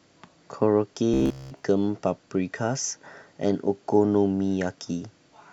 Korokke Chicken Paprikas and Okonomiyaki